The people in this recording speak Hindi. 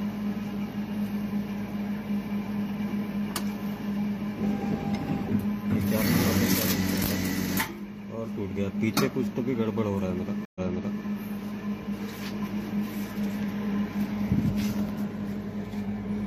और टूट गया पीछे कुछ तो भी गड़बड़ हो रहा है मेरा